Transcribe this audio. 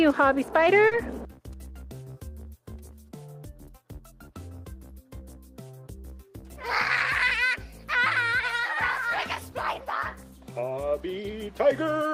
you, Hobby Spider. Hobby Tiger!